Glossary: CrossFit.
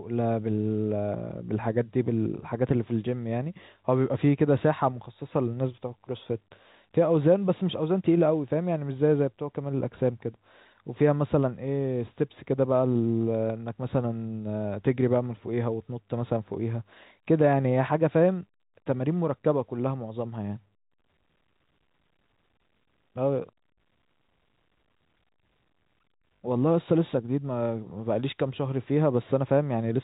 بالعقلة بال بالحاجات دي بالحاجات اللي في الجيم يعني هو بيبقى فيه كده ساحة مخصصة للناس بتوع الكروسفيت فيها اوزان بس مش اوزان تقيلة قوي فاهم يعني مش زي زي بتوع كمال الاجسام كده وفيها مثلا ايه ستيبس كده بقى ال- انك مثلا آه، تجري بقى من فوقيها وتنط مثلا فوقيها كده يعني هي حاجة فاهم تمارين مركبة كلها معظمها يعني والله لسه لسه جديد ما ما بقاليش كام شهر فيها بس انا فاهم يعني